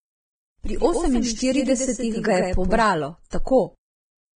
Pri oseminštiridesetih ga je pobralo, tako.